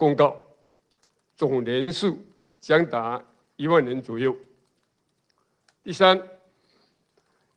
公告，总人数将达一万人左右。第三，